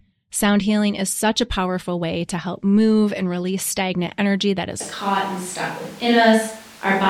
Sound healing is such a powerful way to help move and release stagnant energy that is caught and stuck within us, our